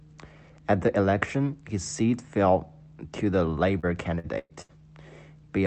At the election, his seat fell to the Labor candidate, Bill